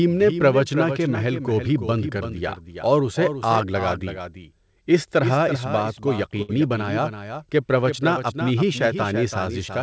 بھیم نے پروچنا کے محل کو بھی بند کر دیا اور اسے آگ لگا دی، اس طرح اس بات کو یقینی بنایا کہ پروچنا اپنی ہی شیطانی سازش کا